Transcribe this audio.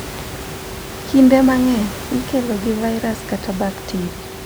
Kinde mang'eny ikelo gi vairas kata bakteria.